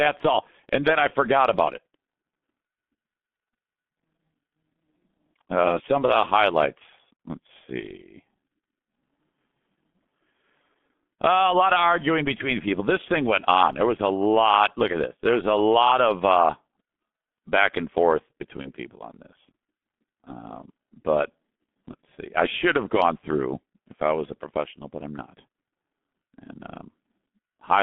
that's all. And then I forgot about it. Uh, some of the highlights. Let's see. Uh, a lot of arguing between people. This thing went on. There was a lot. Look at this. There's a lot of uh, back and forth between people on this. Um, but let's see. I should have gone through if I was a professional, but I'm not. And um,